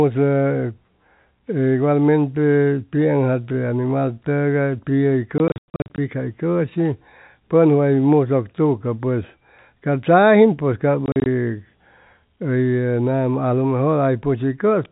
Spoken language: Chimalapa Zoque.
iguamente tiaŋjate anmaltʉgay tiʉ hʉy cʉspa tig jay cʉshi pʉn way musʉctucʉ pues ca tzajin cap tzajin hʉy hʉy nama alomejor hay puchi cʉspa